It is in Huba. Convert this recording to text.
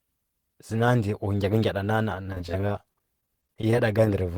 sə ndiya ku gyakə gya da na cha nga ya da ka nɗə